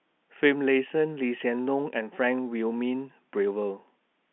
Finlayson Lee Hsien Loong and Frank Wilmin Brewer